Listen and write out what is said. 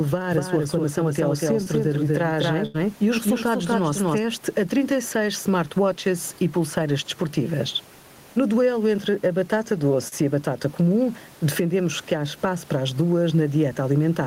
levar a sua reclamação até ao centro de arbitragem e os resultados do nosso teste a 36 smartwatches e pulseiras desportivas. No duelo entre a batata doce e a batata comum, defendemos que há espaço para as duas na dieta alimentar.